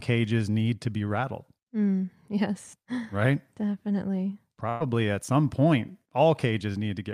Cages Need to Be Rattled. Mm, yes. Right? Definitely. Probably at some point, all cages need to get